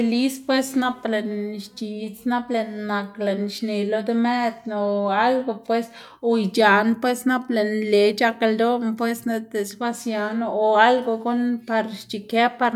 feliz pues nap lëꞌná xc̲h̲idz nap lëꞌná nak, nap lëꞌná xne lo demeꞌdná, o algo pues o ic̲h̲aꞌna pues nap lëꞌná nle c̲h̲ak ldoná pues, diꞌtse ba sianá o algo guꞌn par xc̲h̲ikë par